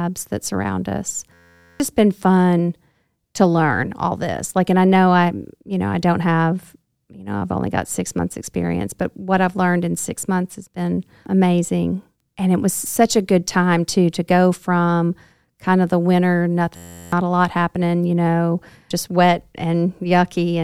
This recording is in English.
that surround us. just been fun to learn all this. Like, and I know I, you know, I don't have, you know, I've only got six months experience, but what I've learned in six months has been amazing. And it was such a good time too to go from kind of the winter, nothing, not a lot happening, you know, just wet and yucky